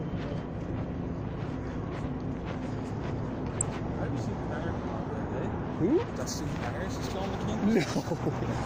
Who? Dustin Myers is still on the team? No,